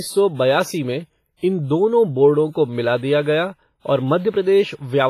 सौ बयासी में, इन दोनों बोर्डों को मिला दिया गया और मध्य प्रदेश